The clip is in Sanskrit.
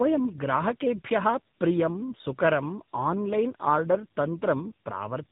वयं ग्राहकेभ्यः प्रियं सुकरम् आन्लैन् आर्डर् तन्त्रं